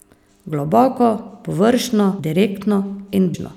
Globoko, površno, direktno in bežno.